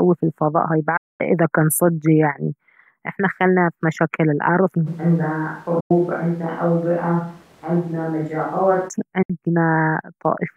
في الفضاء هاي بعد إذا كان صدقي يعني احنا خلنا في مشاكل الأرض عندنا حروب عندنا اوبئة عندنا مجاعات عندنا طائفية